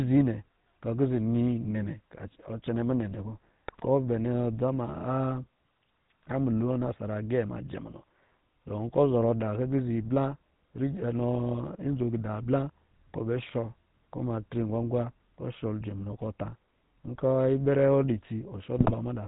kizi nnɛ kɔ̄ kizi nɔ nɛnɛ kɔ̄ cɛnɛ minɛ nɛ kɔ̄ kɔ̄ bɛ nɔ mulo a nasara gɛ ma jɛ munɔ tɔ nkɔ̄ zɔrɔ da kɔ̄ kizi a bla nɔ nzo kida bla kɔ̄ ɔ bɛ shɔ kɔ̄ ma tri ngwa ngwa kɔ̄ shɔ jɛ munɔ kɔ̄ ta nkɔ̄ ibɛrɛ wɔ dɔ itsi ɔ shɔ duba mada